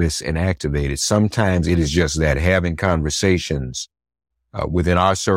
and activated. Sometimes it is just that having conversations uh, within our